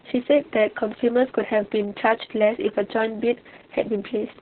she said that consumers could have been charged less if A joint bid had been placed